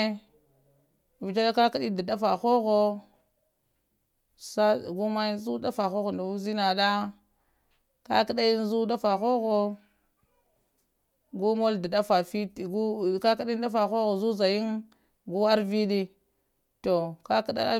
vita kakaɗi da daffa hohowo gul mayang zuwo daffa nda uzinada karadayan zowo daffa hohowo gumol da daffa fittihi gumol kakaɗayan daffa hohowo zuzayang gu arviɗa. To kakada